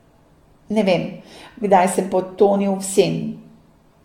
Ne vem, kdaj sem potonil v sen.